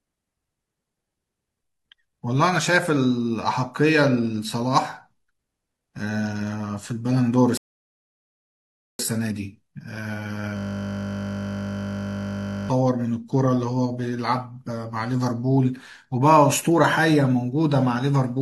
والله انا شايف الأحقية لصلاح آه، في البالون دور السنة دي آه، وطور من الكرة اللي هو بيلعب مع ليفربول وبقى أسطورة حية موجودة مع ليفربول